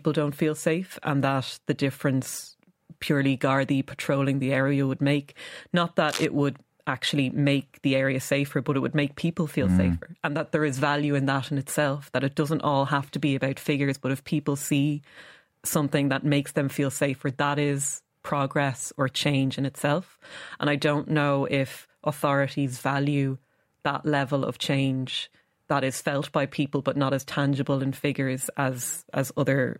don't feel safe, and that the difference purely Gardaí patrolling the area would make. Not that it would actually make the area safer, but it would make people feel mm. safer, and that there is value in that in itself, that it doesn't all have to be about figures, but if people see something that makes them feel safer. That is progress or change in itself. And I don't know if authorities value that level of change that is felt by people but not as tangible in figures as as other